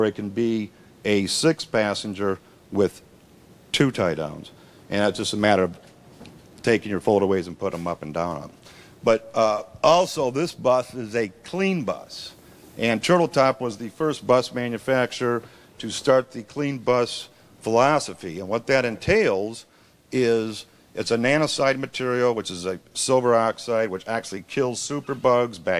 it can be a six passenger with two tie downs. And it's just a matter of taking your foldaways and put them up and down them. But uh, also, this bus is a clean bus. And Turtle Top was the first bus manufacturer to start the clean bus philosophy. And what that entails is it's a nanocide material, which is a silver oxide, which actually kills superbugs,